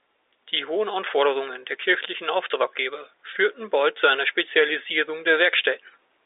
Die hohen Anforderungen der kirchlichen Auftraggeber führten bald zu einer Spezialisierung der Werkstätten.